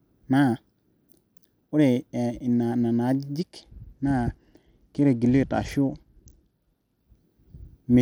naa ore Ina Nena ajijik naa ki regulate ashu